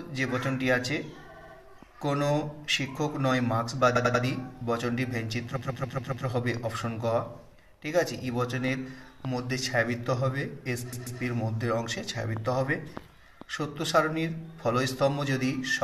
যে বচনটি আছে কোনো শিক্ষক নয় মার্ক্সবাদী বচনটি ভেনচিত্র হবে অপশন ক ঠিক আছে ই বচনের মধ্যে ছায়াবৃত্ত হবে এসপির মধ্যের অংশে ছায়াবৃত্ত হবে সত্য সারণীর ফলস্তম্ভ যদি